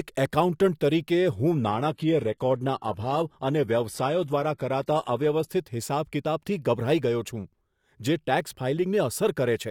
Accountant તરીકે, હું નાણાકીય રેકોર્ડના અભાવ અને વ્યવસાયો દ્વારા કરાતા અવ્યવસ્થિત હિસાબ કિતાબથી ગભરાઈ ગયો છું, જે ટેક્સ ફાઇલિંગને અસર કરે છે.